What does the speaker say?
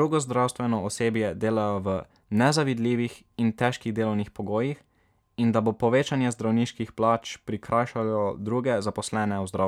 drugo zdravstveno osebje delajo v nezavidljivih in težkih delovnih pogojih in da bo povečanje zdravniških plač prikrajšalo druge zaposlene v